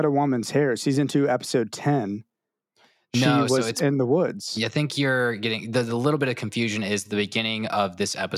a Woman's Hair, season two, episode 10. She no, was so in the woods. I think you're getting the, the, little bit of confusion is the beginning of this